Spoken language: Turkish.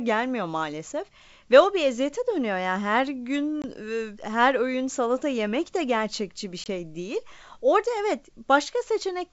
gelmiyor maalesef. Ve o bir eziyete dönüyor yani her gün e, her öğün salata yemek de gerçekçi bir şey değil. Orada evet başka seçeneklerimiz